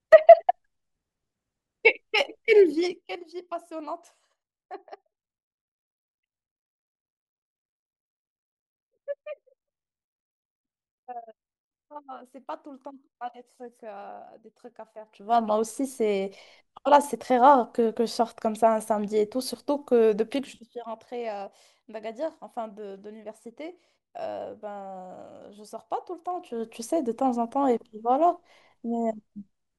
Quelle vie, quelle vie passionnante. pas, c'est pas tout le temps que t'as des trucs, euh, des trucs à faire, tu vois. Moi aussi, c'est voilà, c'est très rare que, que je sorte comme ça un samedi et tout. Surtout que depuis que je suis rentrée euh, d'Agadir, enfin de, de l'université, euh, ben, je sors pas tout le temps, tu, tu sais, de temps en temps. Et puis voilà. Mais-